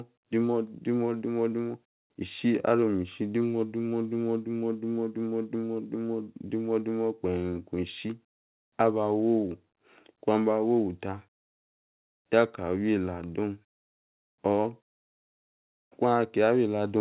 demo̱ demo̱demo̱ alomi shi demodemo̱ demo demo̱demo̱ gbem ku shi aba wowu. Akun aba wowu ta, yaka wu yela adum or akia wuyela adun